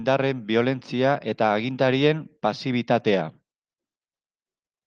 indarren biolentzia eta agintarien pasibitatea.